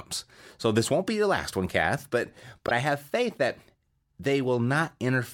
bumps. So this won't be your last one, Kath, but but I have faith that they will not interfere